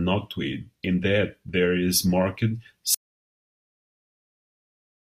noctuid in that there is marked